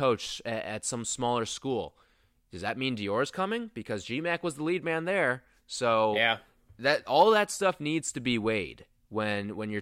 coach at, at some smaller school. Does that mean Dior's coming? Because GMAC was the lead man there. So yeah. that all that stuff needs to be weighed when when you're